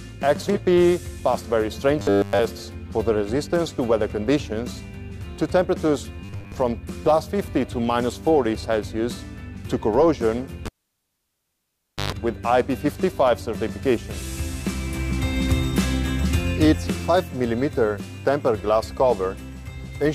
XVP passed very stringent tests for the resistance to weather conditions, to temperatures from plus 50 to minus 40 Celsius, to corrosion, with IP55 certification. Its 5mm tempered glass cover